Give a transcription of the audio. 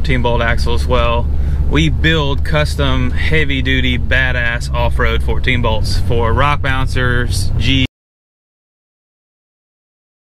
14 bolt axles. Well, we build custom heavy duty badass off-road 14 bolts for rock bouncers, Jeeps,